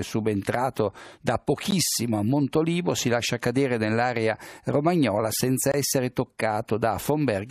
subentro entrato da pochissimo a Montolivo, si lascia cadere nell'area romagnola senza essere toccato da Von Bergen